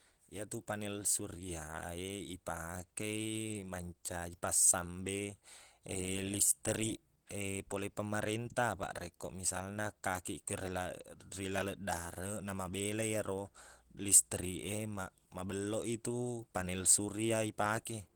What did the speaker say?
Iyatu panel surya e, ipake i mancaji passambe listrik e pole pamarenta. Apaq, rekko misalna kaki kerele- ri laleng dareq na mabele iyaro listrik e, maq- mabelloq i tu panel surya ipake.